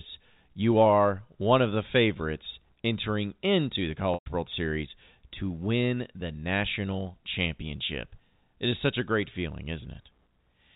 you are one of the favorites entering into the College World Series to win the national championship. It is such a great feeling, isn't it?